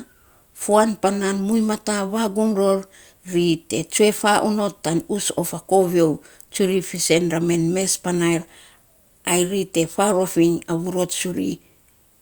fuainy panan muiny mata vigom ror, ri te tsue fa onot tan us of a koviou tsuri fiisen men a mes panair ai ri te farov iny a vurots tsuri